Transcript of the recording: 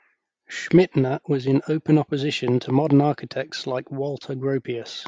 Schmitthenner was in open opposition to modern architects like Walter Gropius.